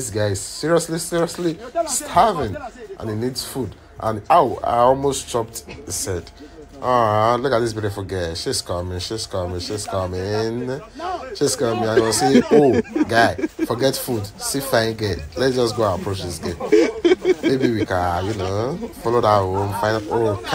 guy is seriously, seriously starving and he needs food. And ow, I almost chopped his head. Ah, look at this beautiful girl. She's coming, she's coming, she's coming. She's coming. I will say, oh, guy, forget food. See fine girl. Let's just go and approach this girl. Maybe we can, you know, follow that home, find out. Oh, come